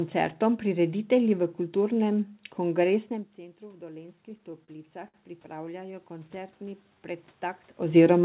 koncertom prireditelji v Kulturnem kongresnem centru v Dolenjskih Toplicah pripravljajo koncertni predtakt oziroma